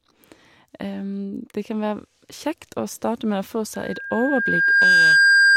Det kan være v kjekt å starte med å få seg et overblikk over